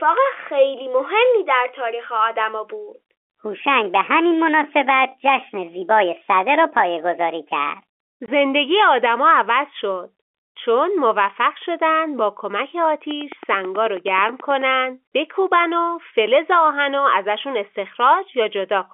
خیلی مهمی در تاریخ آدما بود. هوشنگ به همین مناسبت جشن زیبای صده را پایگذاری کرد. زندگی آدما عوض شد چون موفق شدن با کمک آتیش سنگا رو گرم کنن، بکوبن و فلز آهن رو ازشون استخراج یا جدا